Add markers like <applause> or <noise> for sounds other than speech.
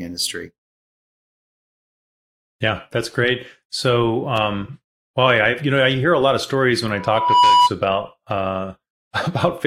industry. Yeah, that's great. So um, well, I you know I hear a lot of stories when I talk to folks about uh, <laughs> about